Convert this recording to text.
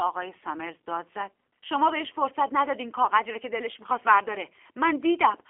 آقای سامرز داد زد شما بهش فرصت ندادین کاغذی رو که دلش میخواست ورداره من دیدم